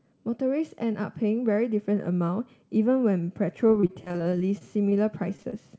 motorist end up paying very different amount even when petrol retailer list similar prices